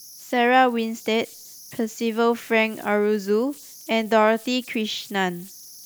Sarah Winstedt Percival Frank Aroozoo and Dorothy Krishnan